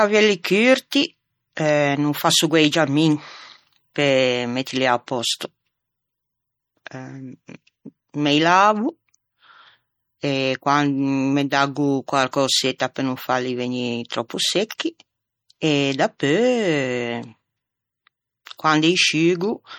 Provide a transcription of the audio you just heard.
cavelli curti no fasso guæi giamin pe mettili à pòsto. Me î lavo e me daggo quarcösetta pe no fâli vegnî tròppo secchi e dapeu quande î sciugo